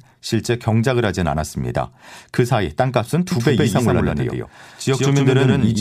실제 경작을 하진 않았습니다. 그 사이 땅값은 2배 이상 올랐는데요. 지역 주민들은 이